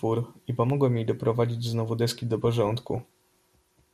i pomogłem jej doprowadzić znowu deski do porządku."